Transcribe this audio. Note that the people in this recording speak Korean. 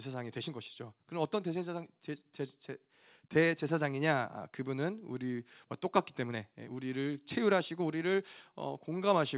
대제사장이 되신 것이죠. 그럼 어떤 대제사장 제, 제, 제, 대제사장이냐? 아, 그분은 우리와 똑같기 때문에 예, 우리를 체휼하시고 우리를 어, 공감하시고